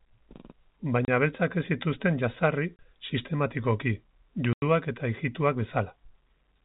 Baina beltzak ez zituzten jazarri sistematikoki, juduak edo ijitoak bezala.